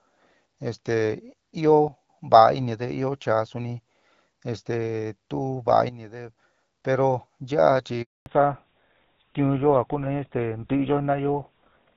esté ɨó va'a inide ɨó chaá suni esté tuú va'a ínide pero ya'a chi sa'a tiunyó a kuni este ntíyo jinaáyo